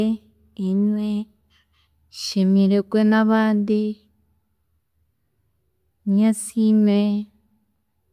inywe, nshemererwe nabandi, nyesiime,